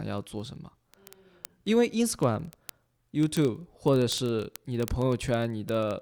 要做什么？因为 Instagram。YouTube，或者是你的朋友圈，你的